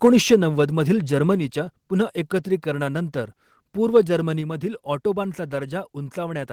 एकोणीसशे नव्वद मधील जर्मनीच्या पुनहएकत्रीकरणानंतर पूर्व जर्मनीमधील ऑटोबानचा दर्जा उंचावण्यात